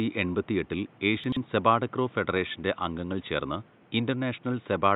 എൺപത്തിയെട്ടിൽ, Asian സെപാടക്രോ ഫെഡറേഷന്റെ അംഗങ്ങൾ ചേർന്ന് ഇന്റർനാഷണൽ